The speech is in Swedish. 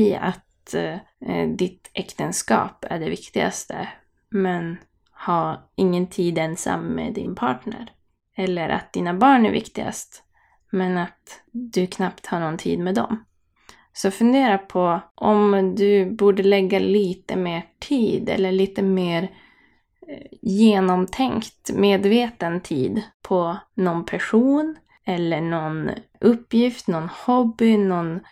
att eh, ditt äktenskap är det viktigaste, men har ingen tid ensam med din partner. Eller att dina barn är viktigast, men att du knappt har någon tid med dem. Så fundera på om du borde lägga lite mer tid eller lite mer genomtänkt, medveten tid på någon person eller någon uppgift, någon hobby, någon